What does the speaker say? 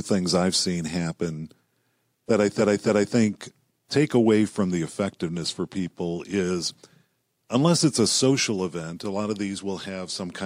things I've seen happen that I think take away from the effectiveness for people is unless it's a social event, a lot of these will have some kind